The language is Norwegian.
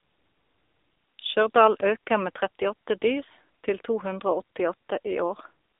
Stjørdal øker med 38 dyr, til 288 i år.